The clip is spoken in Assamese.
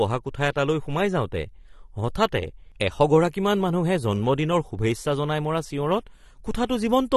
বহা কোঠা এটালৈ সোমাই যাওঁতে হঠাতে এশগৰাকীমান মানুহে জন্মদিনৰ শুভেচ্ছা জনাই মৰা চিঞৰত কোঠাটো জীৱন্ত